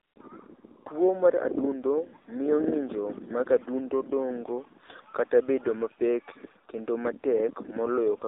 Tuwo mar adundo miyo ng’injo mag adundo dongo kata bedo mapek kendo matek moloyo